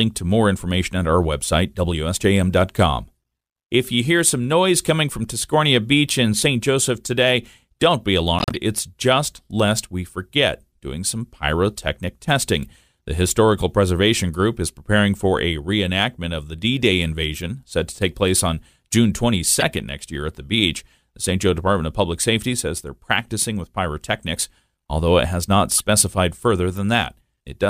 to more information at our website, WSJM.com. If you hear some noise coming from Tiscornia Beach in St. Joseph today, don't be alarmed. It's just lest we forget doing some pyrotechnic testing. The Historical Preservation Group is preparing for a reenactment of the D Day invasion, set to take place on June 22nd next year at the beach. The St. Joe Department of Public Safety says they're practicing with pyrotechnics, although it has not specified further than that. It does